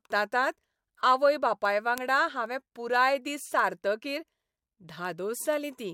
सप्तांतांत आवय बापाय वांगडा हावें पुराय दीस सारतकीर धादोस जालीं तीं.